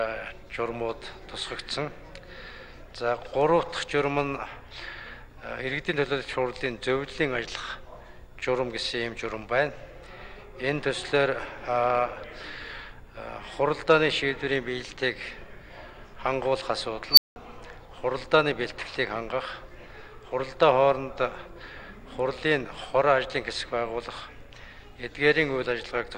журмууд тусгагдсан. За гурав дахь журам нь иргэдийн төлөөлөл шуурлын зөвлөлийн ажиллах журам гэсэн юм журам байна. Энэ төслөөр хуралдааны шийдвэрийн биелэлтийг хангуулах асуудал, хуралдааны бэлтгэлийг хангах, хуралдаа хооронд хурлын хор ажлын хэсэг байгуулах, эдгээрийн үйл ажиллагааг